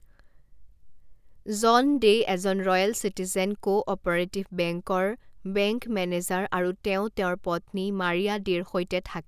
জন Day এজন Royal Citizen cooperative বেংকৰ bank manager আৰু তেওঁ তেওঁৰ পত্নী মাৰিয়া ডেৰ সৈতে থাকে।